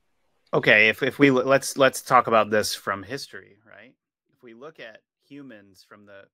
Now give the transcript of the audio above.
okay, if if we let's let's talk about this from history, right? If we look at humans from the